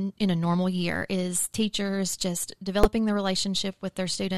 in a normal year is teachers just developing the relationship with their students